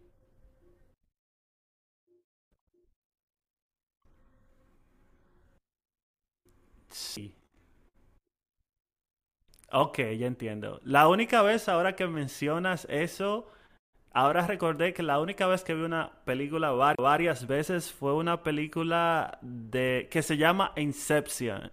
Sí. Ok, ya entiendo. La única vez ahora que mencionas eso Ahora recordé que la única vez que vi una película varias veces fue una película de que se llama Inception,